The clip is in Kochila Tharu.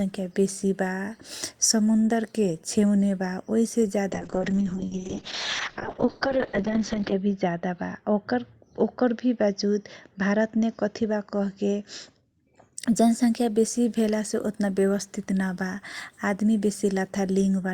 जनसंख्या बेसीबा समुन्दरके छेउनेबा ओइसे जादा गर्मि होइए । आ ओकार जनसंख्याभि जादाबा ओकर ओकरभि बजूद भारतने कथिबा कहके जनसंख्या बेसी भेला से व्यवस्थित नबा आदमी लाथा लिङ्गबाते